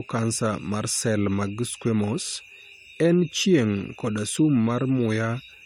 kansa mar sel mag squamous en chieng' koda sum mar muya